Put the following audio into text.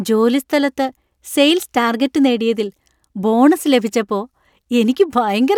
ജോലിസ്ഥലത്ത് sales target നേടിയതില്‍ bonus ലഭിച്ചപ്പോ എനിക്ക് ഭയങ്കര